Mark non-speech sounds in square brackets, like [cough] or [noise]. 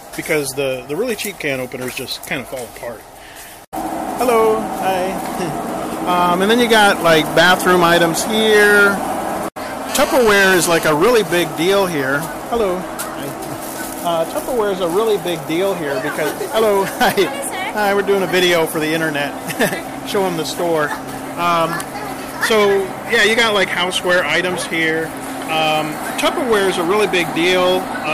because the, the really cheap can openers just kind of fall apart. Hello, hi. [laughs] um, and then you got like bathroom items here. Tupperware is like a really big deal here. Hello. Uh, Tupperware is a really big deal here because, hello, hi. hi, we're doing a video for the internet. [laughs] Show them the store. Um, so yeah, you got like houseware items here. Um, Tupperware is a really big deal. Uh,